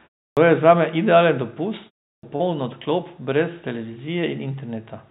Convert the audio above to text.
To je zame idealen dopust, popoln odklop, brez televizije in interneta